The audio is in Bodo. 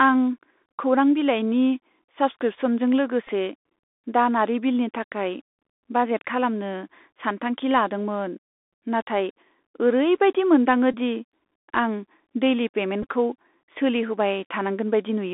आं खौरां बिलाइनि साब्सक्रिपसनजों लोगोसे दानारि बिलनि थाखाय बाजेट खालामनो सानथांखि खालामदोंमोन, नाथाय ओरैबायदि मोनदाङोदि आं डैलि पैमेन्टखौ सोलिहोबाय थानांगोन बायदि नुयो।